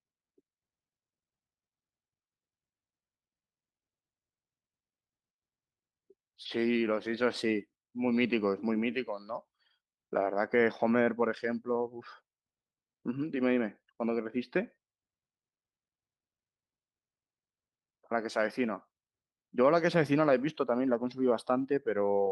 Sí, los hechos sí. Muy míticos, muy míticos, ¿no? La verdad que Homer, por ejemplo. uf. Ujú, Dime, dime. ¿Cuándo creciste? La que se avecina. Yo la que se avecina la he visto también, la he consumido bastante, pero